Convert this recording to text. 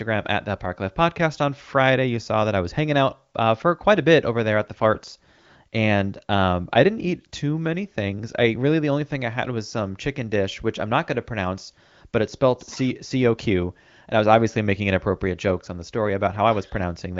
Instagram at the Park Life Podcast on Friday, you saw that I was hanging out uh, for quite a bit over there at the farts, and um, I didn't eat too many things. I really the only thing I had was some chicken dish, which I'm not going to pronounce, but it's spelled C C O Q, and I was obviously making inappropriate jokes on the story about how I was pronouncing